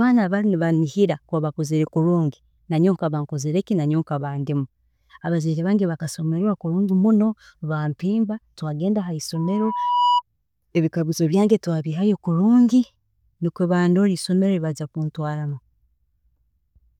abu baari nibanihira kukora kurungi nanyowe nkaba nkozire ki, nanyowe nkaba ndumu, abazaire bange bakansemerererwa kulungi muno, bampiimba twagenda haisomero, ebikaguzo byange twabihayo kulungi nikwe baarola eisomero eri bajya kuntwaaramu